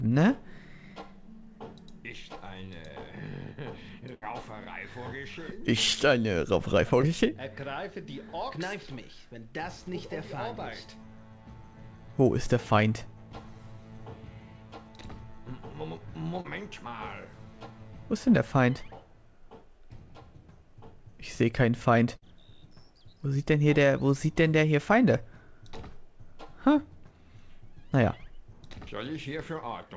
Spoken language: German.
ne? Ist eine Rauferei vorgeschehen? Ist eine Rauferei vorgeschehen? Ergreife die Orks. Kneift mich, wenn das nicht der Fall ist. Wo ist der Feind? Moment mal. Wo ist denn der Feind? Ich sehe keinen Feind. Wo sieht denn hier der, wo sieht denn der hier Feinde? Ha? Huh? Naja. Soll ich hier für Ordnung